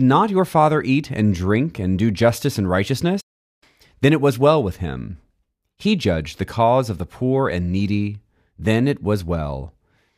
not your father eat and drink and do justice and righteousness? Then it was well with him. He judged the cause of the poor and needy. Then it was well.